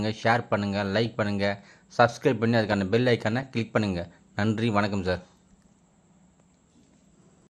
share பண்ணுங்கள் like பண்ணுங்கள் subscribe பண்ணி அதுக்கான பெல் ஐக்கானை கிளிக் பண்ணுங்கள் நன்றி வணக்கம் சார்